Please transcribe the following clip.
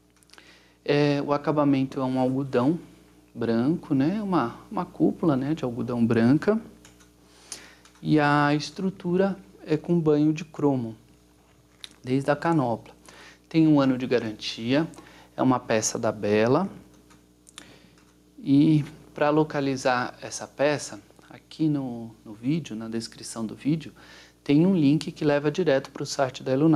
É, o acabamento é um algodão branco, né? uma, uma cúpula né? de algodão branca. E a estrutura é com banho de cromo, desde a canopla. Tem um ano de garantia, é uma peça da Bela. E para localizar essa peça, aqui no, no vídeo, na descrição do vídeo, tem um link que leva direto para o site da